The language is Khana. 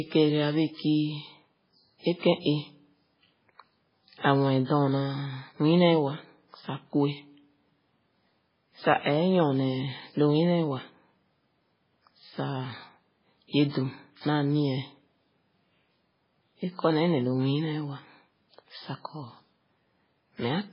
é kere abēē kii é ké éé, ā mue dɔɔna nwii-nweewa sah ku’e, sah ee nyorne lō nwii-neewa, sah ye dum naa nia’e, é kɔ nee neh lo nwii-neewa kɔ meh